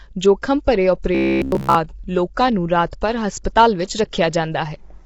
ਜੋਖਮ ਭਰੇ ਅਪ੍ਰੇਸ਼ਨ ਤੋਂ ਬਾਅਦ ਲੋਕਾਂ ਨੂੰ ਰਾਤ ਭਰ ਹਸਪਤਾਲ ਵਿੱਚ ਰੱਖਿਆ ਜਾਂਦਾ ਹੈ।